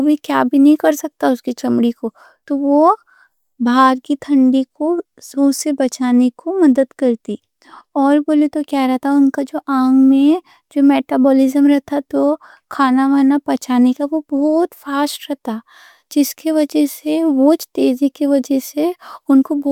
بھی کوئی بھی نئی کر سکتا اس کی چمڑی کو۔ تو وہ تھنڈ سے بچانے کوں مدد کرتی۔ اور بولے تو کیا رہتا، ان کا جو آنگ میں میٹابولزم رہتا، کھانا پچانے کا وہ بہت فاسٹ رہتا، جس کی وجہ سے تیزی کے وجہ سے انکو